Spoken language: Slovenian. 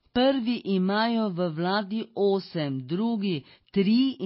Prvi imajo v vladi osem, drugi tri